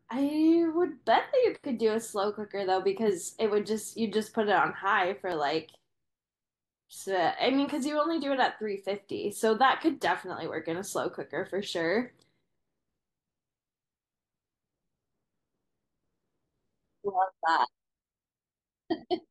I would bet that you could do a slow cooker though, because it would just you just put it on high for like so, I mean, because you only do it at 350, so that could definitely work in a slow cooker for sure. Love that.